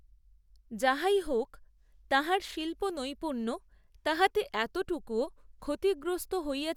যাহাই হউক তাঁহার শিল্পনৈপুণ্য তাহাতে এতটুকুও ক্ষতিগ্রস্ত হইয়াছিল